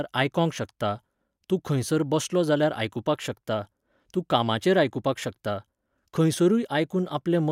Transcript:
आयकोंक शकता, तूं खंयसर बसलो जाल्यार आयकुपाक शकता, तूं कामाचेर आयकुपाक शकता, खंयसरूय आयकून आपलें